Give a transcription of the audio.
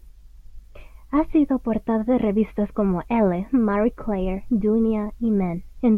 Ha sido portada de revistas como "Elle", "Marie Claire", "Dunia" y "Man",